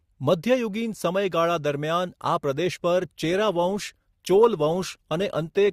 મધ્યયુગીન સમયગાળા દરમિયાન, આ પ્રદેશ પર ચેરા વંશ, ચોલ વંશ અને અંતે